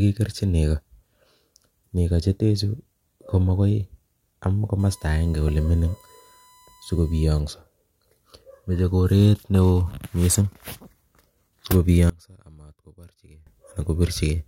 olekikerchin nego, nego chetechu komagoi am komosto agenge ole mining si kobiyong'so, moche koret neo missing sikobiyong'so amatkoborchigei